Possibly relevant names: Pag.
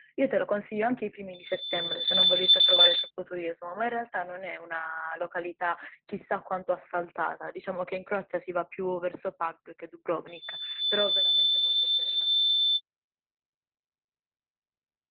Io te lo consiglio anche i primi di settembre se non volete trovare troppo turismo, ma in realtà non è una località chissà quanto assaltata. Diciamo che in Croazia si va più verso Pag che Dubrovnik, però è veramente molto bella.